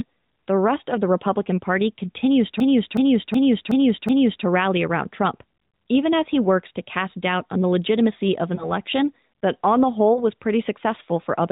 the rest of the Republican Party continues to rally around Trump, even as he works to cast doubt on the legitimacy of an election that, on the whole, was pretty successful for other